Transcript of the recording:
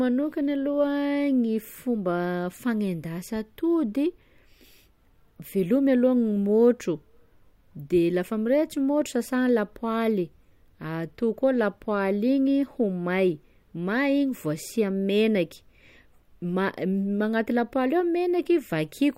manokany aloha gny fomba fanendasa atody: velomy aloha gny môtro, de lafa mirehitsy môtro sasa lapoaly, atôko eo lapoaly igny ho may, may igny vao asia menaky, ma- m- agnaty lapoaly ao menaky vakiako